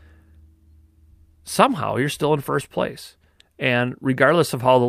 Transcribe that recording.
Somehow you're still in first place, and regardless of how the